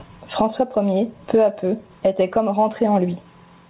François Ier, peu à peu, était comme rentré en lui.